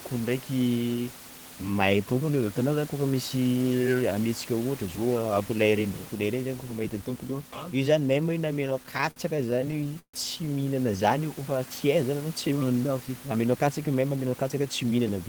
ndraiky mahay tompony io, hitanao zany kôfa misy, amiantsika ohatra zao akoho lahy reny! akoho lahy reny zany kôfa mahita tompony io zany même io na amianao katsaka zany io tsy mihinana zany io, kôfa tsy hainy zany anao tsy hoaniny feky, amianano katsaka io meme na aminao katsaka io tsy mihinana,